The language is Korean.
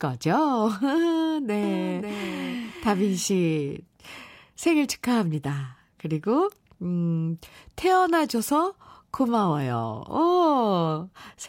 거죠? 네. 다빈 씨, 생일 축하합니다. 그리고, 음, 태어나줘서 고마워요. 오, 어,